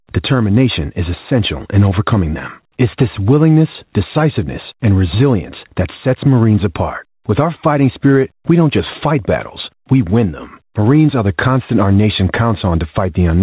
determination is essential in overcoming them. It's this willingness, decisiveness, and resilience that sets Marines apart. With our fighting spirit, we don't just fight battles, we win them. Marines are the constant our nation counts on to fight the